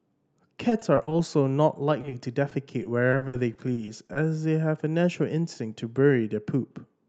cats are also not likely to defecate wherever they please as they have a natural instinct to bury their poop